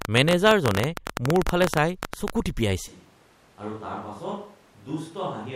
মেনেজাৰজনে মোৰ ফালে চাই চকু টিপিয়াইছিল আৰু তাৰপাছত দুষ্ট হাঁহি